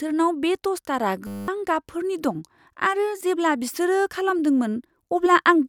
बिसोरनाव बे टस्टारा गाबफोरनि दं आरो जेब्ला बिसोर खालामदोंमोन अब्ला आं